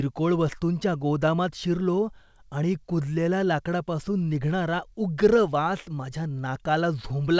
किरकोळ वस्तूंच्या गोदामात शिरलो आणि कुजलेल्या लाकडापासून निघणारा उग्र वास माझ्या नाकाला झोंबला.